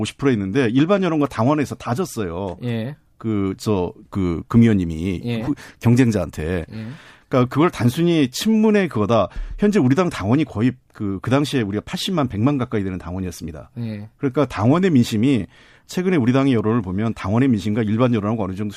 50% 있는데 일반 여론과 당원에서 다 졌어요. 예. 그저 그 금위원님이 예. 경쟁자한테. 예. 그니까 그걸 단순히 친문의 그거다. 현재 우리 당 당원이 거의 그그 그 당시에 우리가 80만 100만 가까이 되는 당원이었습니다. 예. 그러니까 당원의 민심이 최근에 우리 당의 여론을 보면 당원의 민심과 일반 여론하고 어느 정도